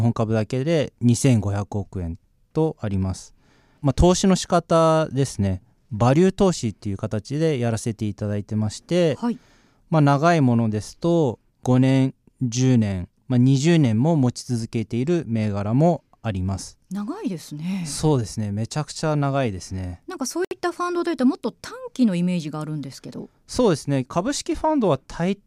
本株だけで2500億円とあります。まあ、投資の仕方ですね。バリュー投資っていう形でやらせていただいてまして、はい、まあ、長いものですと5年10年、まあ、20年も持ち続けている銘柄もあります長いですねそうですねめちゃくちゃ長いですねなんかそういったファンドというともっと短期のイメージがあるんですけどそうですね株式ファンドは大